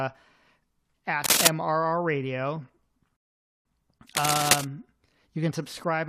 at MRR Radio. Um, you can subscribe